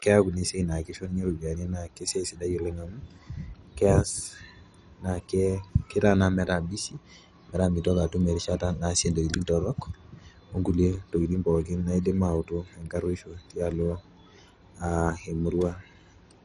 keaku esiaii naa keisho ninye iropiyiani, naa kesiai sidai oleng amuu keyas naa ker naa metaa busy metaa meitoki atum erishata naasie ntokitin torrok onkule tokitin pookin naidim ayeutu inkaraisho tialo emila.